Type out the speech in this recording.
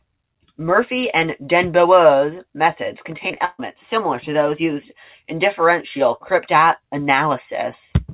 Murphy and den Boer's methods contain elements similar to those used in differential cryptanalysis.